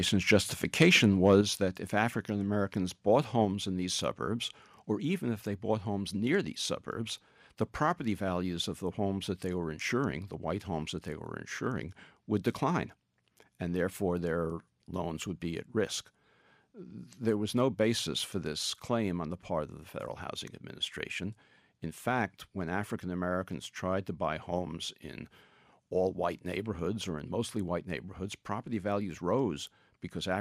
justification was that if African Americans bought homes in these suburbs, or even if they bought homes near these suburbs, the property values of the homes that they were insuring, the white homes that they were insuring, would decline, and therefore their loans would be at risk. There was no basis for this claim on the part of the Federal Housing Administration. In fact, when African Americans tried to buy homes in all white neighborhoods or in mostly white neighborhoods, property values rose because